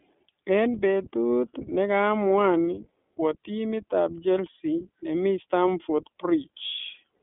Eng betuut negaamuan kwa timit ab chelsii ne mii starmford bridge